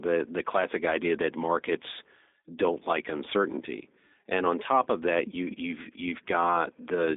the the classic idea that markets don't like uncertainty. And on top of that, you, have you've, you've got the